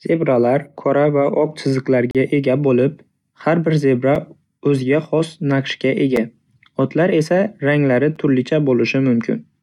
Zebralar qora va oq chiziqlarga ega bo'lib, har bir zebra o'ziga xos naqshga ega. Otlar esa ranglari turlicha bo'lishi mumkin.